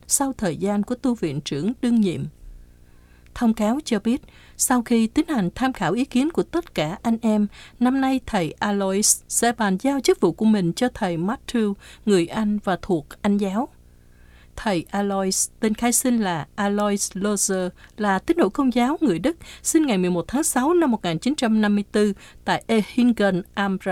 sau thời gian của tu viện trưởng đương nhiệm. Thông cáo cho biết, sau khi tiến hành tham khảo ý kiến của tất cả anh em, năm nay thầy Alois sẽ bàn giao chức vụ của mình cho thầy Matthew, người Anh và thuộc Anh giáo. Thầy Alois, tên khai sinh là Alois Lozer, là tín hữu công giáo người Đức, sinh ngày 11 tháng 6 năm 1954 tại Ehingen am